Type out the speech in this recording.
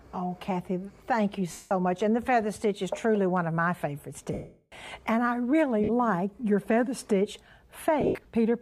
Oh, Kathy, thank you so much. And the feather stitch is truly one of my favorite stitches. And I really like your feather stitch fake Peter